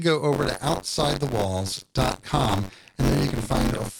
go over to outsidethewalls.com and there you can find a